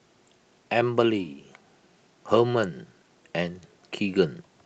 Amberly Herman and Keegan